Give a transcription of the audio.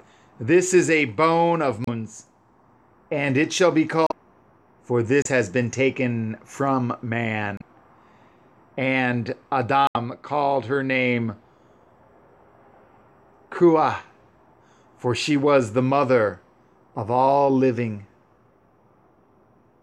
This is a bone of bones, and it shall be called for this has been taken from man. And Adam called her name Kua, for she was the mother of all living.